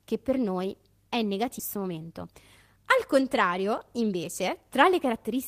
che per noi è negativo questo momento. Al contrario, invece, tra le caratteristiche